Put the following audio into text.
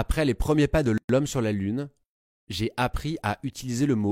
Après les premiers pas de l'homme sur la Lune, j'ai appris à utiliser le mot